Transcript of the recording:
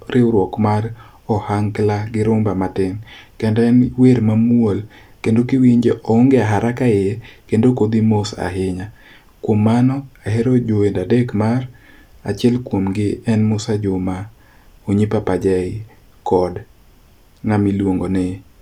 riwruok mar ohangla gi rumba matin kendo en wer mamuol kiwinje oonge araka eiye kendo ok odhi mos ahinya kuom mano ahero jower adek ma achiel kuom gi en Musa Juma, Onyi Papa J kod ng'ama iluongo ni